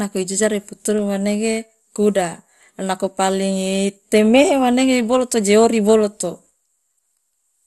nako ijojara iputurungu manege kuda lo nako paling itemehe manege boloto je ori boloto.